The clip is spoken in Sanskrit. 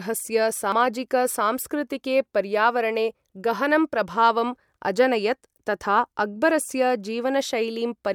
राजगृहस्य सामाजिक सांस्कृतिके पर्यावरणे गहनं प्रभावम् अजनयत् तथा अक्बरस्य जीवनशैलीं